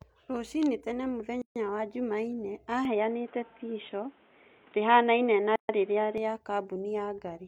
Ruciinĩ tene mũthenya wa njumaine aheanĩte tico rĩhanaine na rĩrĩa rĩa kambũni ya Ngari